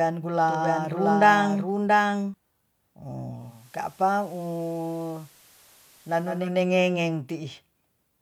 towean gularundang ka'p nanu nengeng-ngeng ti'i